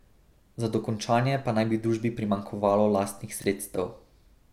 Za dokončanje pa naj bi družbi primanjkovalo lastnih sredstev.